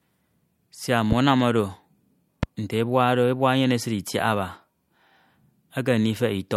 siak mme unam oro, nte ebua do ebua enyene esid etiaba ekeme ndifehe itọk